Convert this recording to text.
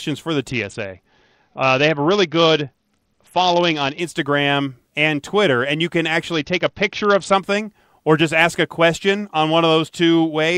for the TSA, uh, they have a really good following on Instagram and Twitter, and you can actually take a picture of something or just ask a question on one of those two ways